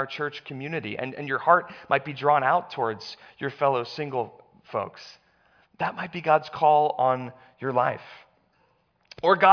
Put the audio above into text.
church community, and, and your heart might be drawn out towards your fellow single folks. That might be God's call on your life. Or God